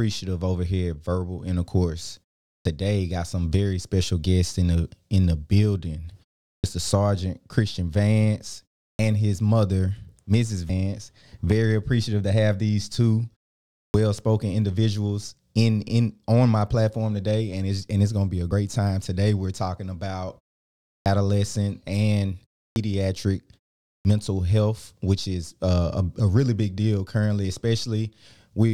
appreciative over here at Verbal Intercourse. Today, got some very special guests in the in the building. Mr. Sergeant Christian Vance and his mother, Mrs. Vance. Very appreciative to have these two well-spoken individuals in in on my platform today, and it's and it's gonna be a great time. Today we're talking about adolescent and pediatric mental health, which is uh, a, a really big deal currently, especially we